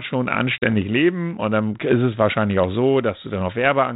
schon anständig leben und dann ist es wahrscheinlich auch so, dass du dann auch Werbeangebote